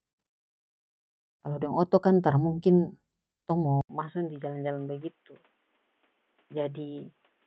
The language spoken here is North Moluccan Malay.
kalo deng oto kan tara mungkin tong mo maso di jalan jalan bagitu jadi